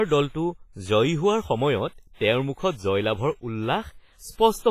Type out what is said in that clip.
দলটো জয়ী হোৱাৰ সময়ত তেওঁৰ মুখত জয়লাভৰ উল্লাস স্পষ্ট